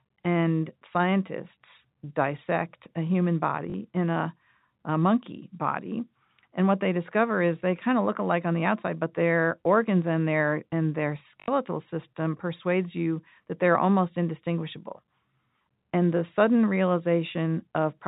and scientists dissect a human body in a, a monkey body and what they discover is they kind of look alike on the outside, but their organs and their and their skeletal system persuades you that they're almost indistinguishable. And the sudden realization of